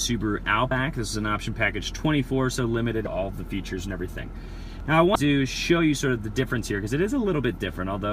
Subaru Outback. This is an option package 24, so limited. all the features and everything. Now I wanted do show you sort of the difference here because it is a little bit different, although